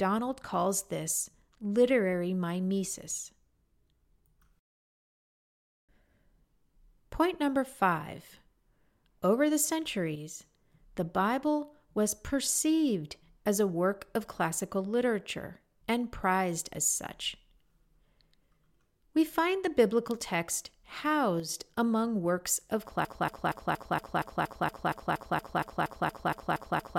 MacDonald calls this literary mimesis. Point number five. Over the centuries, the Bible was perceived as a work of classical literature and prized as such. We find the biblical text housed among works of classical Secrets